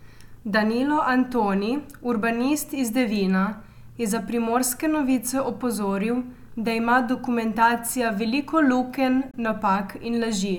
Danilo Antoni, urbanist iz Devina, je za Primorske novice opozoril, da ima dokumentacija veliko lukenj, napak in laži.